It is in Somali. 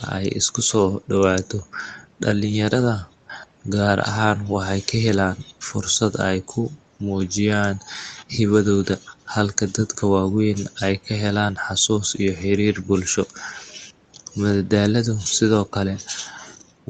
ay isku soo dhowaato. Dhallinyarada, gaar ahaan, waxay ka helaan fursad ay ku muujistaan hibadooda, halka dadka waaweyna ay ka helaan xasuus iyo xiriir bulsho. Madadaaladu sidoo kale